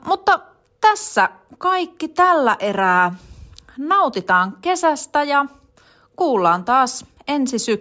mutta tässä kaikki tällä erää. Nautitaan kesästä ja kuullaan taas ensi